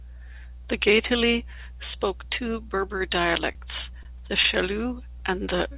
The Gaetuli spoke two Berber dialects: the Schellou and the